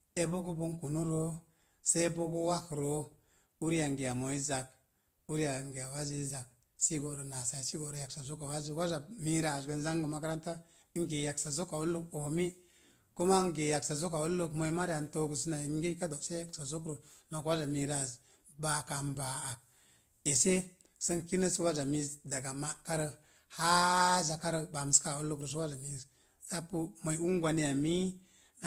e bogəbon kunu roo, see bogo wak roo. Uri yangiya mooi zak, uriyangi ya wazzəi zak, si i go̱'rə naasa as si go̱'rə yaks zoka wazzək. Waza miirə az ga n zangə makaranta, n gee yaksa zoka ullək oomi, kuma n gee yaksa zoka ullək. Moo ii mariya n to̱o̱gəsən ai minge ika do̱'se yaksa zok rə nok, waza miriə az, baaka n baa ak ese sən kinə sə waza miiz daga ma'karə haa zakarə bəsaa ulləkrə sə waza miiz zappu. Moo ii ungwaniya ii